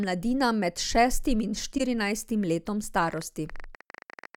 mladina med šestim in štirinajstim letom starosti.